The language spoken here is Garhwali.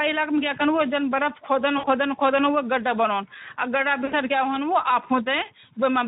हों दीन, जन की: गहरी प्लेट – यह आमतौर पर सूप, करी